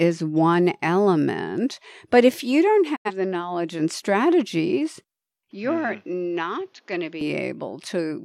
is one element, but if you don't have the knowledge and strategies, you're mm. not going to be able to